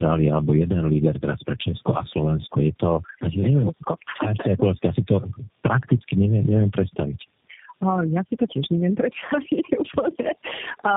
alebo jeden líder teraz pre Česko a Slovensko. Je to... A ešte, neviem, aj Polsko. A ešte aj Polsko. Asi to prakticky neviem, neviem predstaviť. Ja si to tiež neviem predstaviť úplne,